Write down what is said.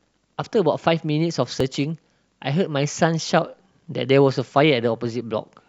after was five minutes of searching I heard my son shout that there was a fire at the opposite block